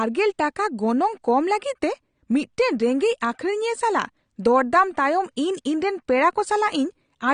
᱒᱐ ᱴᱟᱠᱟ ᱜᱚᱱᱚᱝ ᱠᱚᱢ ᱞᱟᱹᱜᱤᱫ ᱛᱮ ᱢᱤᱫᱴᱟᱝ ᱨᱮᱸᱜᱮᱪ ᱟᱹᱠᱷᱨᱤᱧᱤᱭᱟᱹ ᱥᱟᱞᱟᱜ ᱫᱚᱨᱫᱟᱢ ᱛᱟᱭᱚᱢ ᱤᱧ ᱤᱧᱨᱮᱱ ᱯᱮᱲᱟ ᱠᱚ ᱥᱟᱞᱟᱜ ᱤᱧ